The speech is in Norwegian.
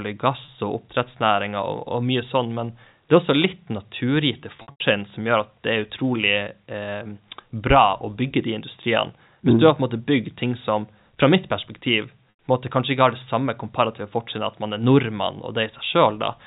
olje gass og oppdrettsnæringa og, og, mye sånn, men det er også litt naturgitte fortrinn som gjør at det er utrolig eh, bra å bygge de industriene. Hvis du mm. har på en måte bygd ting som, fra mitt perspektiv, måte kanskje ikke har det samme komparative fortrinnet at man er nordmann, og det i seg sjøl, da.